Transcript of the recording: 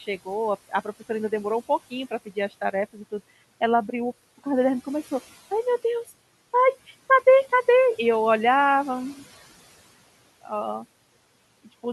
chegou, a, a professora ainda demorou um pouquinho para pedir as tarefas e tudo. Ela abriu o caderno e começou. Ai, meu Deus! Ai, cadê, cadê? E eu olhava, ó, tipo,